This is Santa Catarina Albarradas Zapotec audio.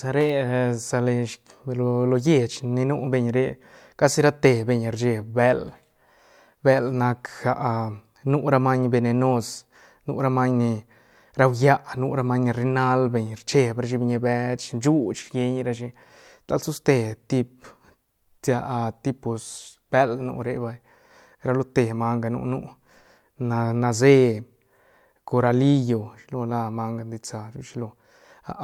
re sa len lo lleich ni nu beñ re casi rate beñ rcheeb bël- bël nac nu ra maiñ venenos nu ra maiñ ni raulla nu ra maiñ ni rri nal bel rcheeb rashi biñi bech shuuch rieñ rashi tal soste tip tipos bël ni nu re vay ra lo te manga nu- nu na- nace coralillo shilo la manga ditsa chu shilo